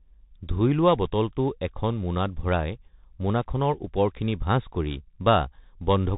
ধুই লোৱা বটলটো এখন মোনাত ভৰাই মোনাখনৰ ওপৰখিনি ভাঁজ কৰি বা বন্ধ